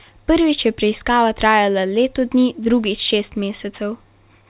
Prvič je preiskava trajala leto dni, drugič šest mesecev.